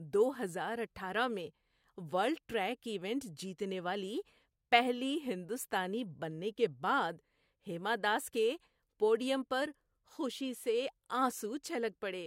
دو ہزار اٹھارہ میں ورلڈ ٹریک ایونٹ جیتنے والی پہلی ہندوستانی بننے کے بعد ہیما داس کے پوڈیم پر خوشی سے آنسو چھلک پڑے۔